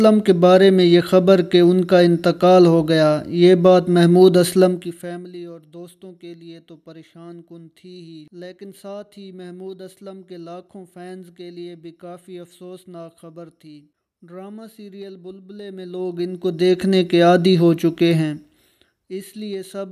के बारे में ये खबर कि उनका इंतकाल हो गया ये बात महमूद असलम की फैमिली और दोस्तों के लिए तो परेशान कन थी ही लेकिन साथ ही महमूद असलम के लाखों फैंस के लिए भी काफ़ी अफसोसनाक खबर थी ड्रामा सीरियल बुलबुले में लोग इनको देखने के आदि हो चुके हैं इसलिए सब